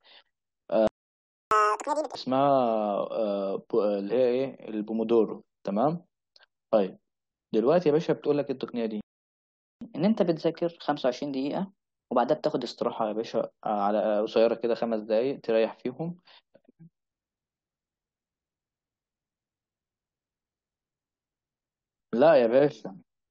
آه التقنيه دي بت... اسمها آه ب... اللي هي ايه البومودورو تمام طيب دلوقتي يا باشا بتقول لك إيه التقنيه دي ان انت بتذاكر 25 دقيقه وبعدها بتاخد استراحه يا باشا آه، على قصيره كده خمس دقائق تريح فيهم لا يا باشا